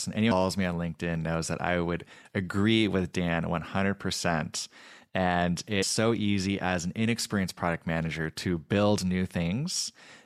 And anyone follows me on LinkedIn knows that I would agree with Dan 100%. And it so easy as an inexperienced product manager to build new things.